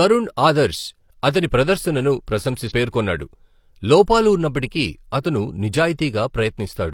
తరణ్ ఆదర్శ్ అతని ప్రదర్శనను ప్రశంసిస్తూ పేర్కొన్నాడు, లోపాలు ఉన్నప్పటికీ, అతను నిజాయితీగా ప్రయత్నిస్తాడు.